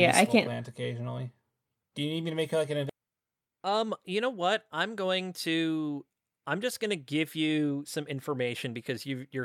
yeah, I can't... plant occasionally. Do you need me to make like an Um, you know what? I'm going to I'm just going to give you some information because you you're